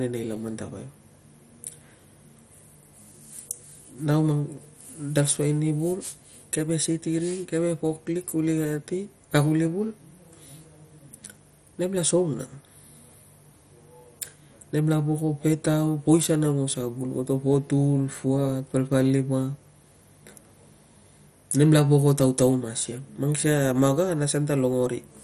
nei laman tapai. Nau nang, dal suai ni vul, keve sitiring, keve pok lik kuli kati a, kuli vul, nem la saung nang. Nem la voko petau, poisan aungos a vul, koto potul, puat, palpalima nem la voko tautaum asiang. Mang sikei a maga, kana asan ta longori